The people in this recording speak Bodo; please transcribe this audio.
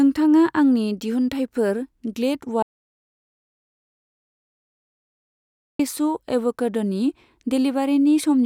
नोंथाङा आंनि दिहुनथाइफोर ग्लेड उवाइल्द फ्रेश' एव'केड'नि डेलिबारिनि